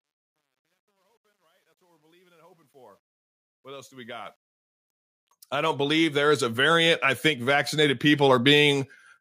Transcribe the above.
ironclad. I mean, that's what we're hoping, right? That's what we're believing and hoping for. What else do we got? I don't believe there is a variant. I think vaccinated people are being